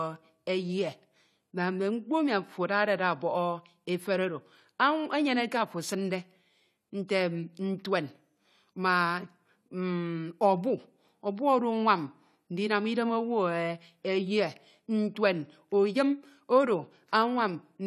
eyie ma mme mkpo emi afo adade ada ọbọk efere oro. Enyene eke afo esinde nte ntuen ma mm ọbu, ọbu oro anwam ndinam idem owu eyie. Ntuen, oyum oro anwam